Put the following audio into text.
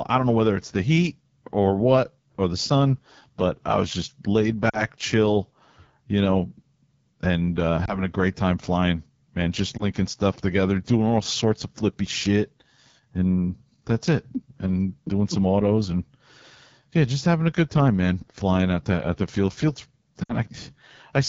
I don't know whether it's the heat or what, or the sun, but I was just laid back, chill, you know, and uh, having a great time flying. Man, just linking stuff together, doing all sorts of flippy shit, and that's it. And doing some autos and yeah, just having a good time, man. Flying at the at the field, field, and I, I,